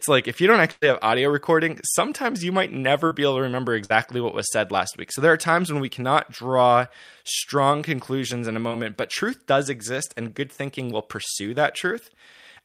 like if you don't actually have audio recording sometimes you might never be able to remember exactly what was said last week so there are times when we cannot draw strong conclusions in a moment but truth does exist and good thinking will pursue that truth